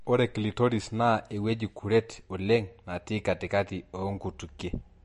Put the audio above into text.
ore clitoris na eweuji kuret oleng natii katikati onkutikie,